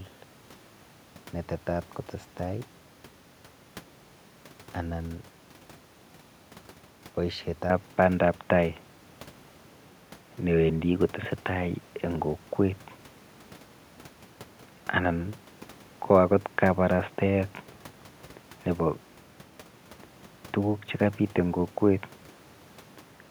netetat kotestai, anan boishetap pandaptai newendi kotesetai eng kokwet anan ko akot kabarastaet nepo tuguk chekabit eng kokwet